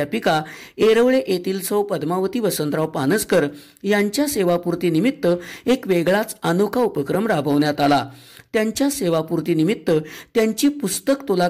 एरवळे येथील सौ पद्मावती वसंतराव पानसकर यांच्या सेवापूर्तीनिमित्त एक वेगळाच अनोखा उपक्रम राबवण्यात आला त्यांच्या सेवापूर्तीनिमित्त त्यांची पुस्तक तुला